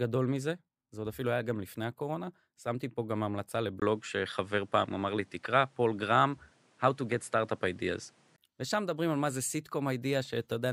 גדול מזה זה עוד אפילו היה גם לפני הקורונה, שמתי פה גם המלצה לבלוג שחבר פעם אמר לי, תקרא, פול גראם, How to get startup ideas. ושם מדברים על מה זה סיטקום אידיאה שאתה יודע